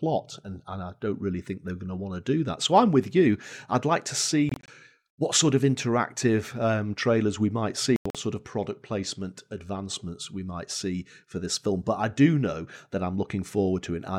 plot. And, and I don't really think they're going to want to do that. So I'm with you. I'd like to see what sort of interactive um, trailers we might see, what sort of product placement advancements we might see for this film. But I do know that I'm looking forward to it. I